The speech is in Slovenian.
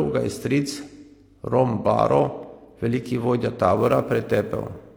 ga je stric, rom baro, veliki vodja tabora, pretepel.